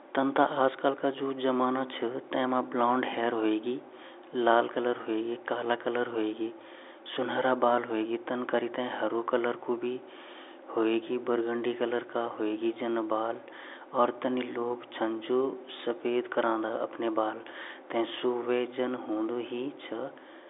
आजकल ता भई बालोँ बारा हम क्या ब्वोल सकन जेगी जन मर्जी ची तनि कलर कर दयोंडा मैन कलर ता काला छिन अर सफ़ेद छिन अर ज़रा-ज़रा केगा सुनहरा-सुनहरा वोना अर ब्राउन ब्राउन जन ववोन्दा वी कलर ची मैन और ता जेगी मर्ज़ी जन ची आज ब्यूटी पारलर मा जेक वनि कलर